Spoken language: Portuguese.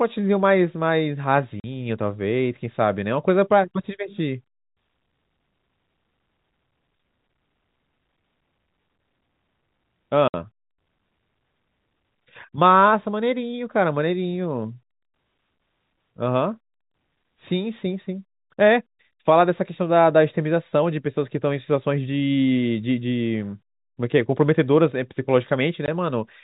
plotzinho mais, mais rasinho, talvez, quem sabe, né? Uma coisa pra, pra se divertir. Ah. Massa, maneirinho, cara, maneirinho. Aham. Sim, sim, sim. É. Falar dessa questão da, da extremização de pessoas que estão em situações de, de, de- Como é que é? Comprometedoras é, psicologicamente, né, mano?